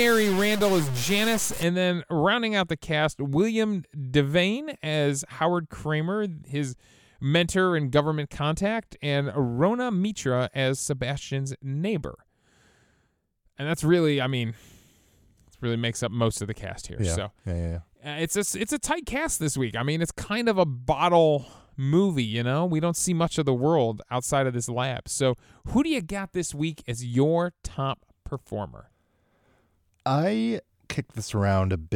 Mary Randle as Janice. And then rounding out the cast, William Devane as Howard Kramer. His mentor and government contact, and Rona Mitra as Sebastian's neighbor. And that's really, I mean, really makes up most of the cast here. Yeah. So yeah, yeah, yeah. Uh, it's a it's a tight cast this week. I mean, it's kind of a bottle movie. You know, we don't see much of the world outside of this lab. So who do you got this week as your top performer? I kicked this around a